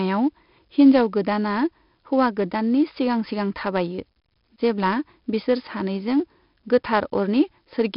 हिनजाव गोदाना हौवा गोदाननि सिगां सिगां थाबायो, जेब्ला बिसोर सानैजों गोथार अरनि